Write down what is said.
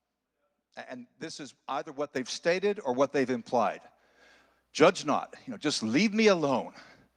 And this is either what they've stated or what they've implied. Judge not, you know, just leave me alone.